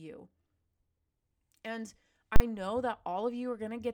you. And I know that all of you are going to get